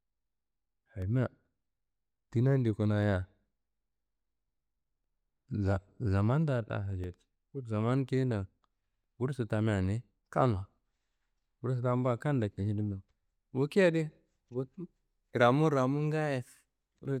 ayimia dinande kunaya za- zamanda da. Zaman keyendan gursu tamia ni kamma gursu tambuwa kando kici. Woki adi kramu n ramu n ngaaye kursu